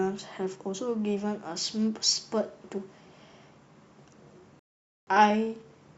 have also given a spurt to I